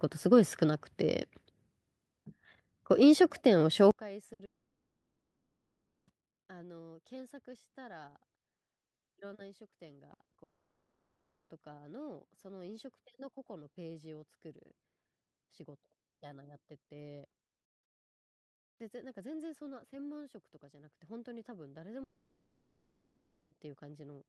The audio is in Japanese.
ことすごい少なくて、こう飲食店を紹介すあの、検索したら、いろんな飲食店がことかの、その飲食店の個々のページを作る仕事みたいなのやってて、で、ぜなんか全然そんな専門職とかじゃなくて、本当に多分誰でていう感じの、